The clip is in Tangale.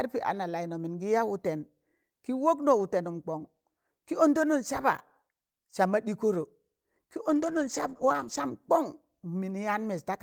ad pị ana laịnọ mịna ya wụtẹn, kị wapnọ wụtẹnụm kọn, kị ondanọn saba, sama ɗii koro wan sam kọn, mịnị yaan mẹs tọ